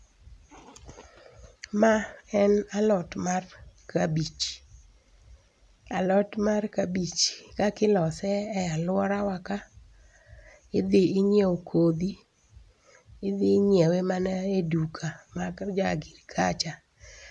Ma en alot mar kabich. Alot mar kabich kaka ilose e aluorawa ka, idhi ing'iewo kodhi, idhi ing'iewe mana eduka mar jo agirikacha.